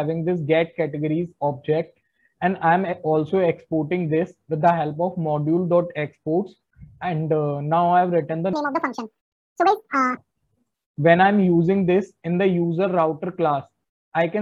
having this get categories object and I'm also exporting this with the help of module.exports. And uh, now I've written the name of the function. So guys, uh, when I'm using this in the user router class, I can